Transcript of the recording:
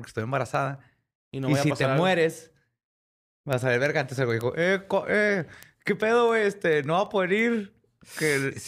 estoy embarazada. Y, no voy y si te mueres, vas a ver verga. antes el güey dijo: eh, eh, ¿Qué pedo, güey? Este, no va a poder ir. Que... Se